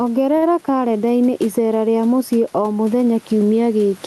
ongerera karenda-inĩ iceera rĩa mũciĩ o mũthenya kiumia gĩkĩ